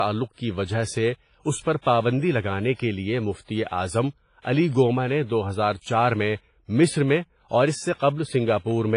تعلق کی وجہ سے اس پر پابندی لگانے کے لیے مفتی اعظم علی گوما نے دو ہزار چار میں مصر میں اور اس سے قبل سنگاپور